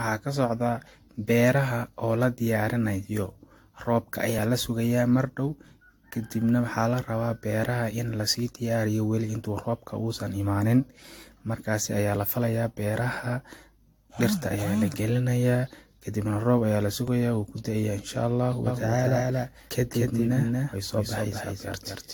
waxaa ka socdaa beeraha oo la diyaarinayo, roobka ayaa la sugayaa mar dhow kadibna waxaa la rabaa beeraha in lasii diyaariyo wali inta uu roobka uu san imaanin ,markaasi ayaa la falayaa beeraha dhirta ayaa la galinayaa, kadibna ayaa la sugayaa wuu ku daaya inshaallahu wa tacala ,kadibna waxeey soo baxeysa beerta .